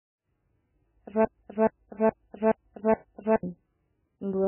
handwareit